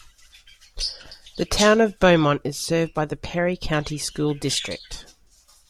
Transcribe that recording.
The Town of Beaumont is served by the Perry County School District.